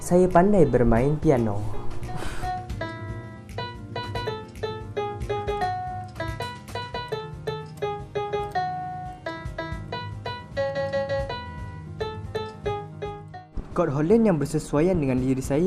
saya pandai bermain piano. Kod Holland yang bersesuaian dengan diri saya